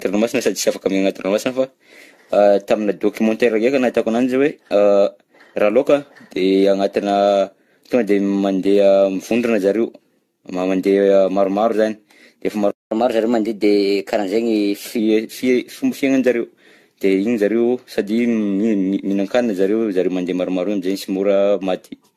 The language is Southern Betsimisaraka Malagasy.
ranomasina sady sy afaka magnaty ranomasina fa tamina documentaire ndreka nahitako ananjy hoe raha lôka de agnatina, tonga de mandeha mivondrona zareo, mandeha maromaro zany, rehefa maromaro zareo mandeha de karahan'zegny fihe- fihets- fomba fiainanjareo, de igny zareo sady mie- mihinan-kanina zareo, zareo mandeha maromaro igny amizay sy mora maty.